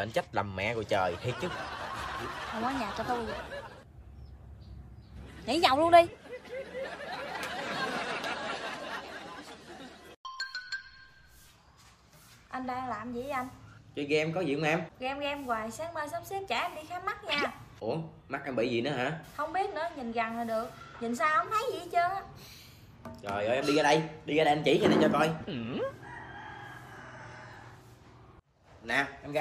anh trách lầm mẹ rồi trời thiệt chứ không có nhà cho tôi vậy nhảy nhậu luôn đi Anh đang làm gì vậy anh? Chơi game có gì không em? Game game hoài, sáng mai sắp xếp trả em đi khám mắt nha Ủa, mắt em bị gì nữa hả? Không biết nữa, nhìn gần là được Nhìn sao không thấy gì hết trơn Trời ơi, em đi ra đây, đi ra đây anh chỉ cho này cho coi ừ. Nè, em ra